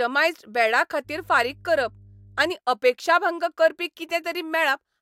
customised बेडा खातीर फारीक करप आनी अपेक्षाभंग करपी कितेंतरी मेळप